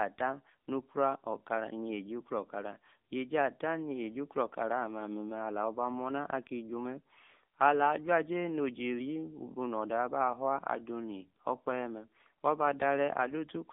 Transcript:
atlaa, ee-Juu yiesi okwor okara. alaa-ajujay oji errie mee, waa bi odor odor aba-afuo aju no orkpehe mee nor buo diret aa, do